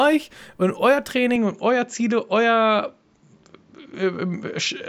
euch und euer Training und euer Ziele, euer äh, ähm,